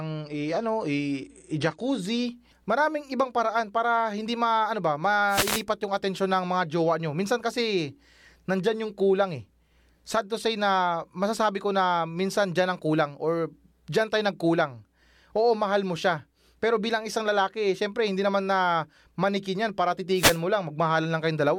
siyang i ano i, i jacuzzi maraming ibang paraan para hindi ma ano ba mailipat yung atensyon ng mga jowa nyo minsan kasi nandiyan yung kulang eh sad to say na masasabi ko na minsan diyan ang kulang or Diyan tayo nagkulang. Oo, mahal mo siya. Pero bilang isang lalaki, eh, syempre hindi naman na manikin yan para titigan mo lang, magmahalan lang kayong dalawa.